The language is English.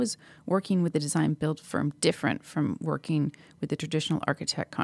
is working with a design build firm different from working with a traditional architect